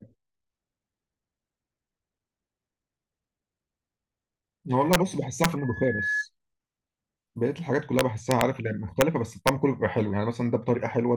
والله بص بحسها في الملوخيه بس بقيت الحاجات كلها بحسها عارف اللي مختلفه بس الطعم كله بيبقى حلو يعني مثلا ده بطريقه حلوه